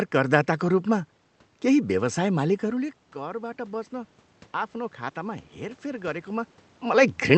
करदाताको रूपमा, केही व्यवसाय मालिकहरूले करबाट बच्न आफ्नो खातामा हेरफेर गरेकोमा मलाई घृणा